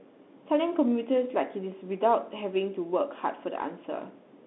telling commuters like it is without having to work hard for the answer